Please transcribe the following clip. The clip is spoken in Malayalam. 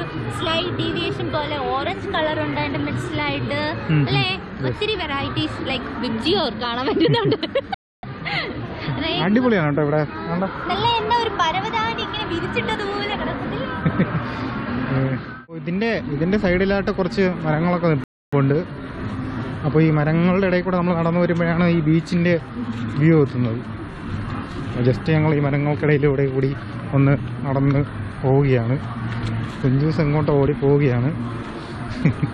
സ്ലൈഡ് ഡീവിയേഷൻ പോലെ ഓറഞ്ച് കളർ ഉണ്ട് അതിന്റെ മിഡ്സിലായിട്ട് അല്ലേ ഒത്തിരി വെറൈറ്റീസ് ലൈക്ക് വിബ്ജിയോർ കാണാൻ പറ്റുന്നുണ്ട് അടിപൊളിയാണ് കേട്ടോ ഇവിടെ നല്ല ഇതിന്റെ പരവതാനി ഇങ്ങനെ വിരിച്ചിട്ടതുപോലെ സൈഡിലായിട്ട് കുറച്ച് മരങ്ങളൊക്കെ നിൽപ്പുണ്ട് അപ്പോൾ ഈ മരങ്ങളുടെ ഇടയിൽ കൂടെ നമ്മൾ നടന്നു വരുമ്പോഴാണ് ഈ ബീച്ചിന്റെ വ്യൂ എത്തുന്നത് ജസ്റ്റ് ഞങ്ങൾ ഈ മരങ്ങൾക്കിടയിലൂടെ കൂടി ഒന്ന് നടന്ന് പോവുകയാണ് കുഞ്ചൂസ് എങ്ങോട്ട് ഓടി പോവുകയാണ്